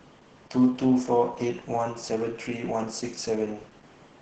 two two four eight one seven three one six seven